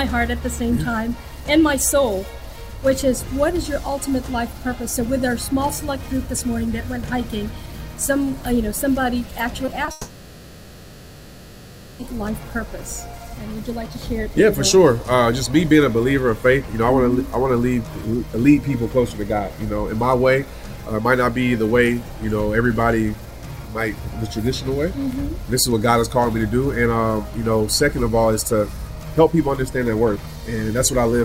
heart at the same time and my soul, which is what is your ultimate life purpose? So, with our small select group this morning that went hiking, some, uh, you know, somebody actually asked life purpose? And would you like to share it? Yeah, for sure. Uh, just me being a believer of faith, you know, I want to I want to lead lead people closer to God. You know, in my way, uh, might not be the way you know everybody like the traditional way. Mm-hmm. This is what God has called me to do, and um, you know, second of all, is to help people understand their worth, and that's what I live